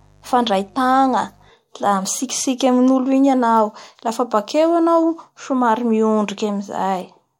zay ro mamaro ny kolontsolontsain'olo amignanagy